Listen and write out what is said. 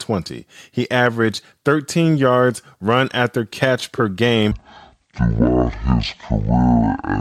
He averaged 13 yards run after catch per game throughout his career at